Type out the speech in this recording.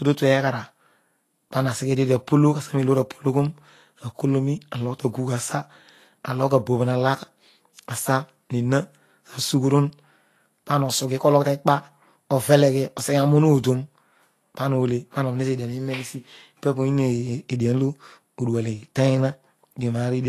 eghara poria reghe zeedi apologh, aseghy meloor apologian akoloni alogh ta kligh asa alogh aboro na lags, ara he ha asugharon, than osigh ekua oloyn tekpa, ovelejhi oseghe a rouhn oduoro pana ole per ezi edicin limel si paibhs spin edian olo odival hery ha